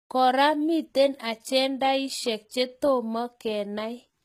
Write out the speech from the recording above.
Kora, mitei agendishek chetomo kenai